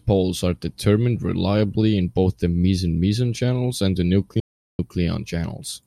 poles are determined reliably in both the meson-meson channels and nucleon-nucleon channels.